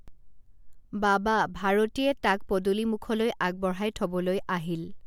বাবা ভাৰতীয়ে তাক পদূলিমুখলৈ আগবঢ়াই থবলৈ আহিল